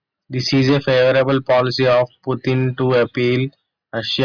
This is a favorable policy of Putin to appeal Russian